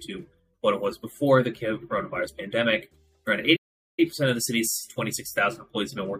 to what it was before the coronavirus pandemic. Around 80% of the city's 26,000 employees have been